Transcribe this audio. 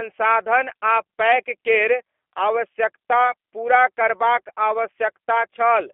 संसाधन आ पैक केर आवश्यकता पूरा करबाक आवश्यकता छल।